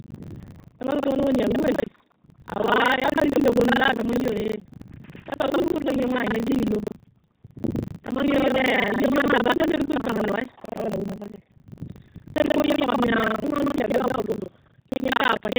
tamasi ngitunga lukonia wooe awaa ekile kon loa? Tama iyong hee lotokona iru kutotorier kaa iyonga ngesi lo tamaa iyong dae bwa apana erukosi paka aluwae paka nawi nakosi kitoriko iyong paka nia angitunga alukeng alua polok nika apakeng